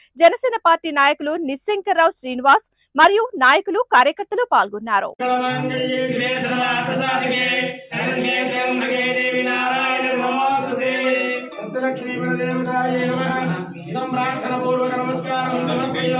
Janasena party నాయకులు నిశంకర్రావు శ్రీనివాస్ మరియు నాయకులు కార్యకర్తలు పాల్గొన్నారు ప్రార్థన పూర్వక నమస్కారం సమర్పయామి